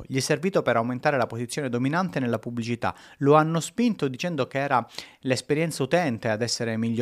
gli è servito per aumentare la posizione dominante nella pubblicità, lo hanno spinto dicendo che era l'esperienza utente ad essere